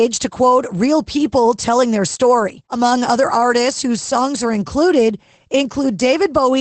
to, quote, real people telling their story. Among other artists whose songs are included include David Bowie,